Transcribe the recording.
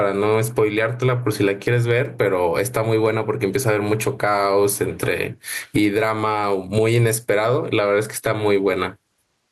para no spoileártela por si la quieres ver, pero está muy buena porque empieza a haber mucho caos entre y drama muy inesperado. La verdad es que está muy buena.